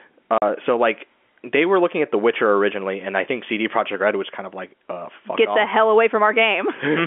uh, so like they were looking at The Witcher originally, and I think CD Projekt Red was kind of like, uh, fuck get off. the hell away from our game.